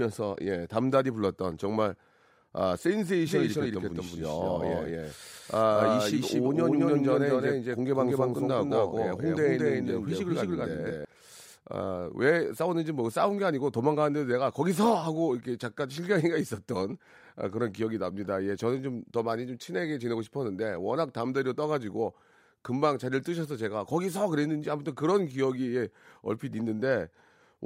치면서 예, 담다디 불렀던 정말 아, 센세이션을 일으켰던 분이시죠. 예. 아, 25년 6년 전에 이제 공개 방송 끝나고 예, 홍대에 있는 이제 회식을 갔는데 아, 왜 싸웠는지 뭐 싸운 게 아니고 도망가는데 내가 거기서 하고 이렇게 잠깐 실경이가 있었던 아, 그런 기억이 납니다. 예, 저는 좀 더 많이 좀 친하게 지내고 싶었는데 워낙 담대로 떠가지고 금방 자리를 뜨셔서 제가 거기서 그랬는지 아무튼 그런 기억이 예, 얼핏 있는데